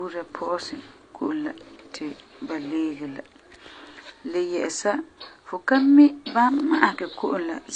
buura pɔɔsin ko'om la ti ba leege la. Le yɛ'ɛsa, fu ka mi ba n ãkɛ ko'om la